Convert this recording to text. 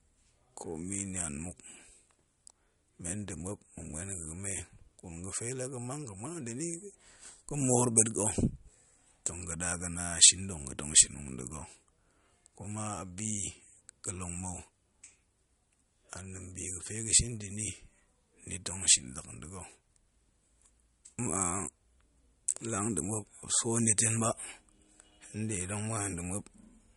komi nian muk, men nda̱ muop ma̱ muen ga̱ga̱me, gurum ga̱fe la ga̱mang ga̱ muan nda̱ ni ga na shinɗong ga̱tong shin muk nda̱ga̱, kuma a bi ga̱ ga̱ long mou, a nda̱a̱n bi gafe ga̱shin nda̱ ni, ni tong shin zak pa̱na̱ nda̱ ga̱ ma̱aa lang nda̱ muop, muop swo niet hen ba, hen nde tong muan yi nda̱ muop,